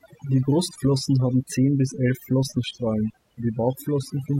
Die Brustflossen haben zehn bis elf Flossenstrahlen, die Bauchflossen fünf